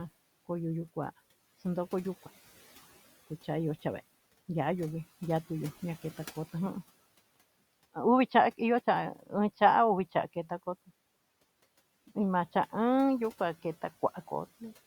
koyo yuu kuá xandoko yuu kuá, kuu chayió chavee yayuvii yayu kué ñaketa koto o'on, ha ucha iho chá ucha uvita ketá kota imachain yuu ta'a keta kuá ko'o